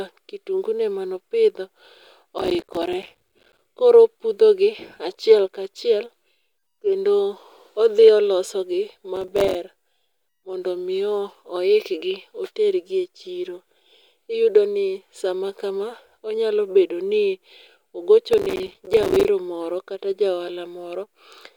kitungune mane opidho oikore. Koro opudhogi achiel kachiel koro olosogi maber mondo mi oikgi otergi e chiro. Iyudoni samakam onyalo bedo ni ogocho ni jawero moro kata ja ohala moro